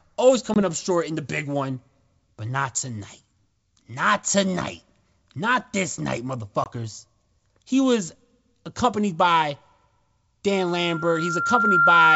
always coming up short in the big one but not tonight. Not tonight. Not this night, motherfuckers. He was accompanied by Dan Lambert. He's accompanied by